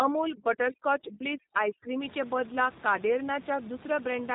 Amul butterscotch bliss आयसक्रीमी चे बदला कादेर्ना च्या दुसऱ्या ब्रँडान